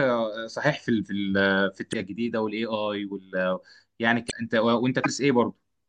آه، صحيح في ال- في ال- في التكنولوجيا الجديده والاي اي وال يعني الكلام انت وانت بتدرس ايه برضه